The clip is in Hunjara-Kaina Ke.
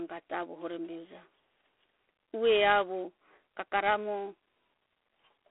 amangat awo hore beuja uwe awo kakara mo